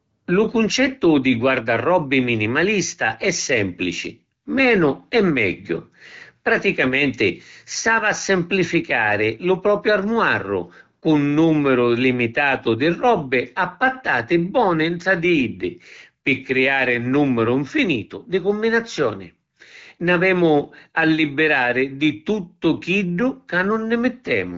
Lu cuncettu di guardarobbi minimalista è semplici: menu è megghiu. Praticamenti, s’avi a simplificari lu propriu armuarru, cu ‘n nummiru limitatu di robbi appattati boni ntra di iddi, pi criari ‘n nummiru nfinitu di cumminazioni. N’avemu a libirari di tuttu chiddu ca nun ni mittemu.